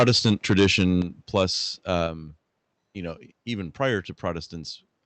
Protestant tradition plus um, you know even prior to Protestants,